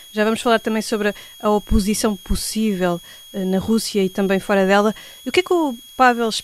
Já vamos falar também sobre a oposição possível eh, na Rússia e também fora dela. E o que é que o Pavel